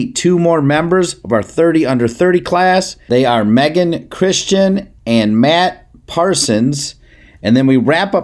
meet two more members of our 30 under 30 class. They are Megan Christian and Matt Parsons. And then we wrap up